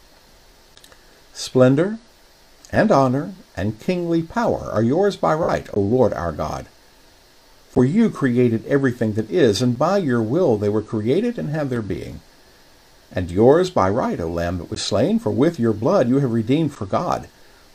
Splendor and honor and kingly power are yours by right, O Lord our God. For you created everything that is, and by your will they were created and have their being and yours by right, O Lamb that was slain, for with your blood you have redeemed for God,